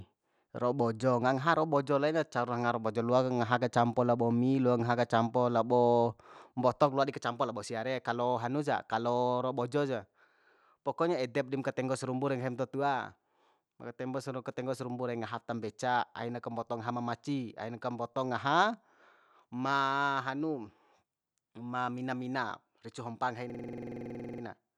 ro'o bojo ngangaha ro'o bojo laina caru ngaha ro'o bojo loa ngaha kacampo labo mi loak ngaha kacampo labo mbotok loa di kacampo labi sia re kalo hanu sa kalo ro'o bojo sa pokonya edep dim katenggo sarumbu re nggahim tutua katembo katenggo sarumbu re ngaha tambeca aina kamboto ngaha ma maci aina kamboto ngaha ma hanu ma mina mina ricu hompa nggahi na